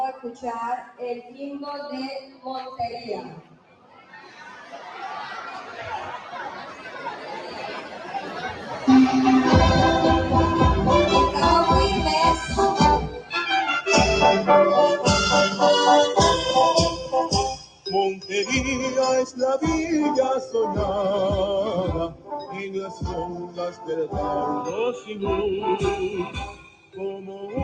a escuchar el himno de Montería. Montería es la villa soñada